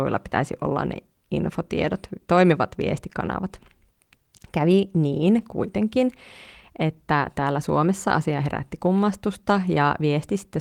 pitäisi olla ne infotiedot, toimivat viestikanavat kävi niin kuitenkin, että täällä Suomessa asia herätti kummastusta ja viesti sitten